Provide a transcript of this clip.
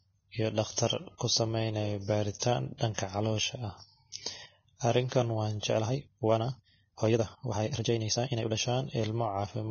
iyo daqtar kusameynayo baritan danka calosha ah. Arinkan wanjeclahay, wa na hoyadha waxey rajeynesaah in ay udashan ilmo cafimad